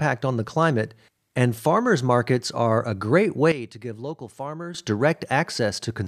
impact on the climate, and farmers markets are a great way to give local farmers direct access to